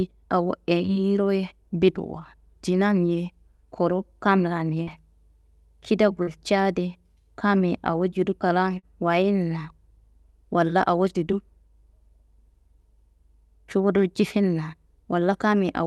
awo eyiyiro ye bil wo, dinani ye kuru kamnlani ye. Kida gulca di kammi awo judu klan wayinna walla awo judu cuwudu jifinna, walla kammi awo